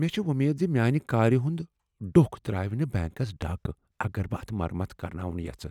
مے٘ چھِ امید ز میانہ كارِ ہُند ڈۄکھ تراوِ نہٕ بینكس ڈاكہِ اگر بہٕ اتھ مرمت كرناوُن یژھہٕ ۔